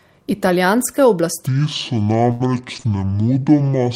Italijanske oblasti so namreč nemudoma